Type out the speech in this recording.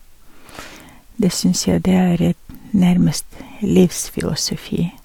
Det syns jeg det er et nærmest livsfilosofi.